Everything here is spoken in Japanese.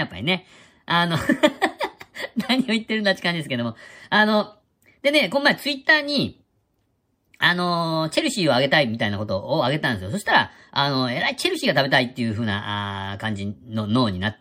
やっぱりね。あの 何を言ってるんだって感じですけども。あの、でね、この前ツイッターに、あのー、チェルシーをあげたいみたいなことをあげたんですよ。そしたら、あのー、えらいチェルシーが食べたいっていう風な、あ感じの脳になっ